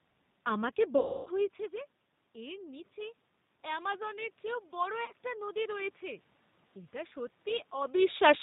আমাকে হয়েছে যে এর নীচে অ্যামাজনের চেয়েও বড় একটা নদী রয়েছে। এটা সত্যিই অবিশ্বাস্য!